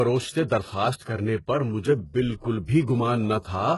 فروش سے درخواست کرنے پر مجھے بالکل بھی گمان نہ تھا